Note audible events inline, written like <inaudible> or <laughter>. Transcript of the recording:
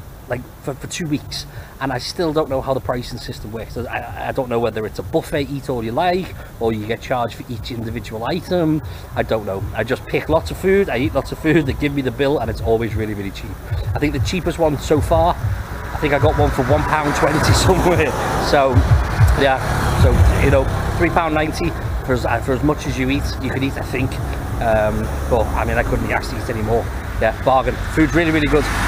like for, for two weeks and I still don't know how the pricing system works. I, I don't know whether it's a buffet, eat all you like, or you get charged for each individual item. I don't know. I just pick lots of food, I eat lots of food, they give me the bill and it's always really, really cheap. I think the cheapest one so far, I think I got one for £1.20 <laughs> somewhere. So yeah, so you know, £3.90 for as, for as much as you eat, you can eat I think. Um, but I mean I couldn't actually eat anymore yeah, bargain. Food's really, really good.